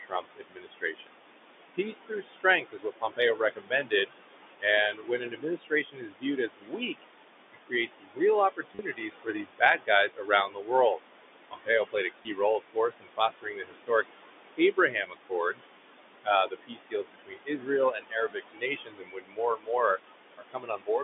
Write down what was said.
Trump administration. Peace through strength is what Pompeo recommended. And when an administration is viewed as weak, it creates real opportunities for these bad guys around the world. Pompeo played a key role, of course, in fostering the historic Abraham Accords, uh, the peace deals between Israel and Arabic nations, and when more and more are coming on board